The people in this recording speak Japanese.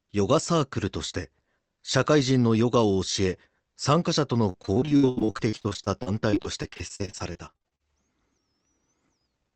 ヨガサークルとして社会人のヨガを教え参加者との交流を目的とした団体として結成された